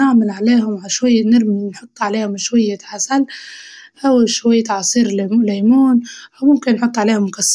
بنعمل عليهم شوية نرمي نحط عليهم شوية عسل أو شوية عصير لي- ليمون أو ممكن نحط عليها